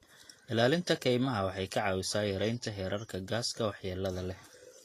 Ilaalinta kaymaha waxay ka caawisaa yareynta heerarka gaaska waxyeellada leh.